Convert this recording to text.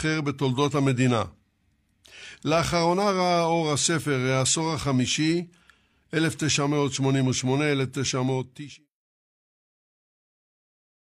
אחר בתולדות המדינה. לאחרונה ראה אור הספר העשור החמישי, 1988-1998, בהוצאת ראובן